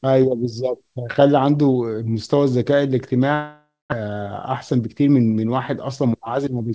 ايوه بالظبط هيخلي عنده مستوى الذكاء الاجتماعي آه، احسن بكتير من من واحد اصلا منعزل ما